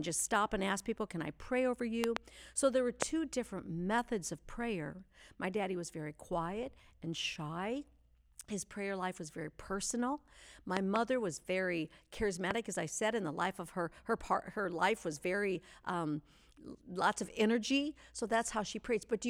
just stop and ask people, Can I pray over you? So there were two different methods of prayer. My daddy was very quiet and shy. His prayer life was very personal. My mother was very charismatic, as I said, in the life of her her part her life was very um, lots of energy. So that's how she prays. But do